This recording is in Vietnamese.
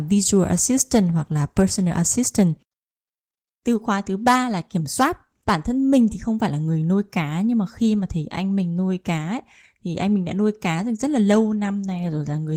visual assistant hoặc là personal assistant từ khóa thứ ba là kiểm soát bản thân mình thì không phải là người nuôi cá nhưng mà khi mà thấy anh mình nuôi cá ấy, thì anh mình đã nuôi cá từ rất là lâu năm nay rồi là người